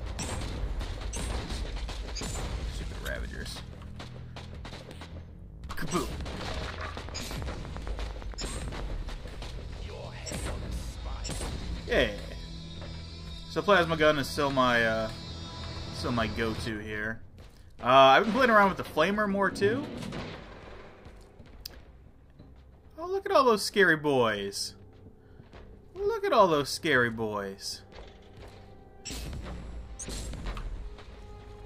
Stupid Ravagers. Kaboom! Yeah. So plasma gun is still my uh, still my go-to here. Uh, I've been playing around with the flamer more too. Oh, look at all those scary boys! Look at all those scary boys!